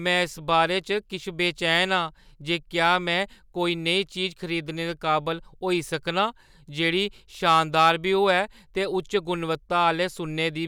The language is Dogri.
में इस बारे च किश बेचैन आं जे क्या में कोई नेही चीज खरीदने दे काबल होई सकनां जेह्ड़ी शानदार बी होऐ ते उच्च गुणवत्ता आह्‌ले सुन्ने दी